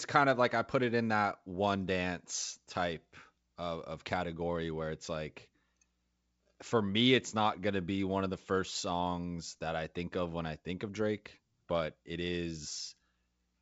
kind of like I put it in that one dance type of, of category where it's like, for me, it's not going to be one of the first songs that I think of when I think of Drake, but it is,